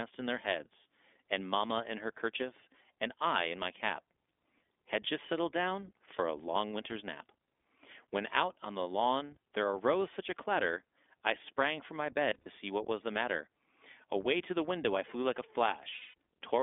danced in their heads, and Mamma in her kerchief, and I in my cap, had just settled down for a long winter's nap. When out on the lawn there arose such a clatter, I sprang from my bed to see what was the matter. Away to the window I flew like a flash, tore